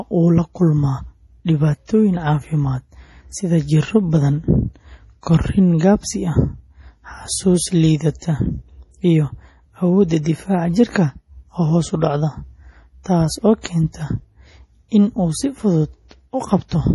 uu la kulmaa dhibaatooyin caafimaad sida jirro badan, korriin gaabis ah, xasuus liidata, iyo awoodda difaaca jirka oo hoos u dhacda, taasoo keenta in uu si fudud u qabto